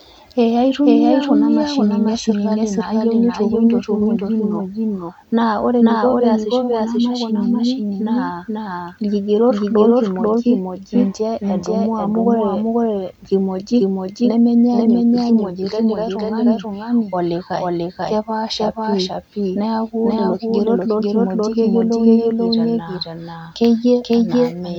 Eeh aitumia kuna mashinini eserkali nayeu nitukuny tolkimojino naa ore eneiko peasisho kuna mashinini, ilkigerot lolkimojik ninche edumu amu ore ilkimojik, nemenyaanyuk ilkimojik le likai tung'ani o likai. Kepaasha pii, neaku lelo kigerot lolkimojik ninche eyiolounyieki tenaa keyie